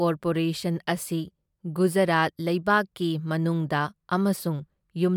corporation ꯑꯁꯤ ꯒꯨꯖꯔꯥꯠ ꯂꯩꯕꯥꯛꯀꯤ ꯃꯅꯨꯡꯗ ꯑꯃꯁꯨꯡ